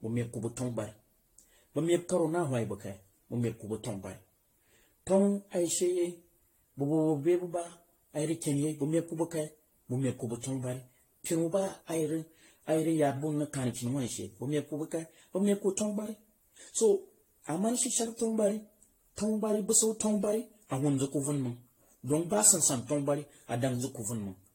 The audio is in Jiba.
Bag me ku bag tanubari bag meh kaoeu ba tanubari bag meh kaoru a nah whai bəg kai? Bag meh bag ku bag tanubari tana bu ba ishe ye bəg bəg bəg lenu ba irag ken hah bag meb ku bag kai? Əg meb ku bah tanubari pinu ba ivah yad bu n rag kan akini wah rishe bag mah ku sag kai bag meb kubag tanubari so a ma sid shad dha tanubari ba san san tanubari a deng zag ku vinmang